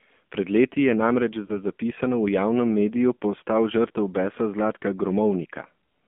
Pred leti je namreč zapisano v javnem mediju postal žrtev besa Zlatka gromovnika!